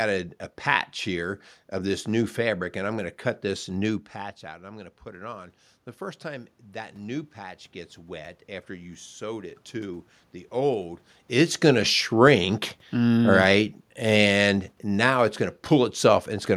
a, a patch here of this new fabric, and I'm going to cut this new patch out and I'm going to put it on. The first time that new patch gets wet after you sewed it to the old, it's going to shrink, mm. all right? and now it's going to pull itself and it's going